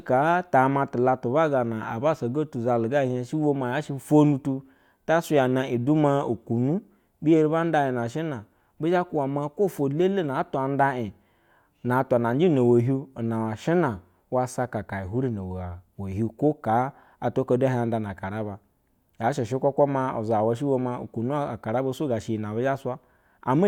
haa tamatulatu ba gana abussa gatun gazaluga hi sisona tasuyanain duma lukunu bi eri anda na shina bize a duma ofo cele atwaname ndai na atuana yasa hai hai luni nawa hie ko haa atwa oko oluhie anda na akaaru, yashe shɛ kwakwama uzawa she bone a haraba su gashe yina abu sira ama